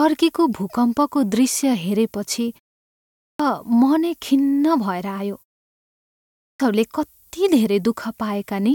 टर्कीको भूकम्पको दृश्य हेरेपछि मनै खिन्न भएर आयो। मानिसहरूले कति धेरै दुःख पाएका नि!